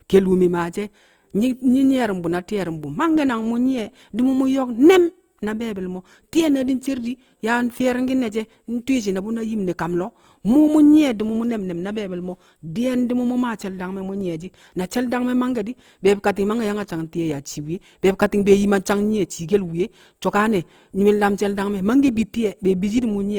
Kelu wu̱ mi̱ maashi̱ e̱ nyi̱-nyi̱ nyi̱ye̱ru̱mbu̱ na ti̱ye̱ru̱mbu̱, mangkẹ nang mu̱ nyi̱ye̱ di̱ mu̱ mu̱ nyo̱k ne̱m na be̱e̱bi̱l mo̱, ti̱ye̱ na di̱ ncer di̱, yaa di̱ nyim ne̱ ne̱ she̱, ntwi̱ɪ shi̱ne̱ bu̱ na yim ne̱ kam lo̱o̱. Mu̱ mu̱ nyi̱ye̱ di̱ mu̱ ne̱m ne̱m na be̱e̱bi̱l mo̱, di̱yẹn di̱ mu̱ mu̱ maa she̱l- dangme̱ mu̱ nyi̱ye̱shi̱, na mu̱ mangke̱ di̱, be̱e̱bi̱ kati̱ng mangke̱ yang a sang ti̱ye̱ yaa cii wuye, be̱e̱bi̱ kati̱ng be̱e̱ yim a nsang nyi̱yẹ ciikel wuye so̱kane̱ nnyi̱ye̱ shiine she̱l- dangme̱. Be̱ bishi di̱ mu̱ nyi̱ye̱.